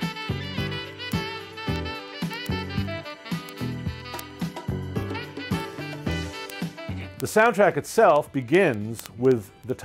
The soundtrack itself begins with the